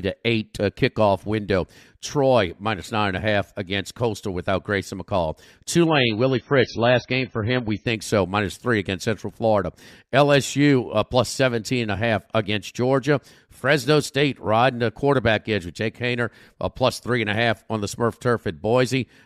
to eight uh, kickoff window. Troy minus nine and a half against Coastal without Grayson McCall. Tulane Willie Fritz last game for him we think so minus three against Central Florida. LSU uh, plus seventeen and a half against Georgia. Fresno State riding the quarterback edge with Jake Haener uh, plus three and a half on the Smurf turf at Boise.